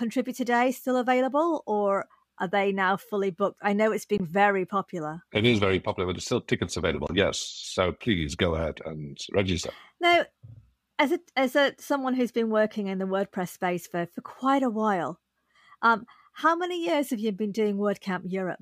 Contributor Day still available or are they now fully booked? I know it's been very popular. It is very popular, but there's still tickets available, yes. So please go ahead and register. Now, as a, as a someone who's been working in the WordPress space for, for quite a while, um, how many years have you been doing WordCamp Europe